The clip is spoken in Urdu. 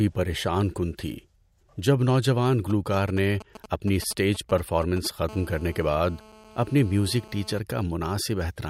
پریشان کن تھی جب نوجوان گلوکار نے اپنی اسٹیج پرفارمنس ختم کرنے کے بعد اپنے میوزک ٹیچر کا مناسب احترام